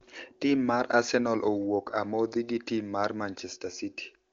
Tim mar Arsenial owuok amodhi gi tim mar Manichester city.